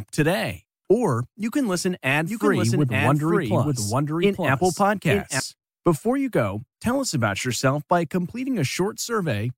today, or you can listen ad free with Wondery Plus in Apple Podcasts. Before you go, tell us about yourself by completing a short survey